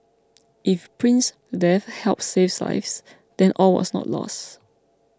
if Prince's death helps save lives then all was not lost